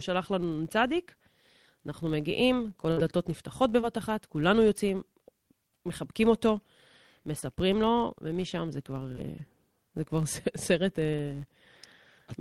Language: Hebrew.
שלח לנו נ"צ, אנחנו מגיעים, כל הדלתות נפתחות בבת אחת, כולנו יוצאים, מחבקים אותו, מספרים לו, ומשם זה כבר, אה, זה כבר סרט אה, אתם,